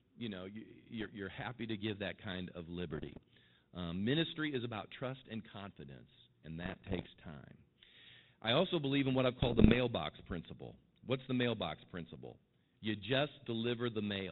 you know, you're, you're happy to give that kind of liberty. Um, ministry is about trust and confidence, and that takes time. I also believe in what I've called the mailbox principle. What's the mailbox principle? You just deliver the mail.